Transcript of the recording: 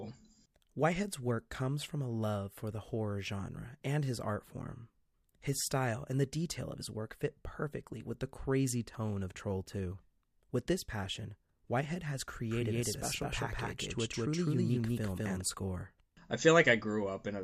Whitehead's work comes from a love for the horror genre and his art form. His style and the detail of his work fit perfectly with the crazy tone of Troll 2. With this passion, Whitehead has created a special package to a truly unique film and score. I feel like I grew up in a